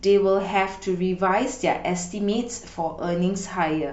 they will have to revise their estimates for earnings higher